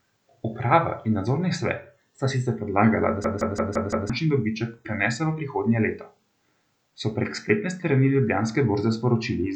Uprava in nadzorni svet sta sicer predlagala, da bilančni dobiček prenese v prihodnje leto, so prek spletne strani Ljubljanske borze sporočili